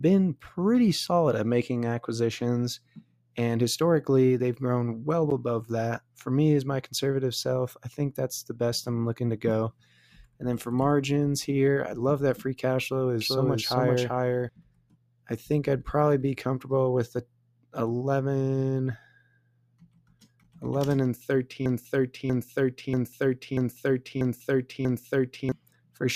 been pretty solid at making acquisitions and historically, they've grown well above that. For me, as my conservative self, I think that's the best I'm looking to go. And then for margins here, I love that free cash flow is so much higher. I think I'd probably be comfortable with the 11, 11 and 13% For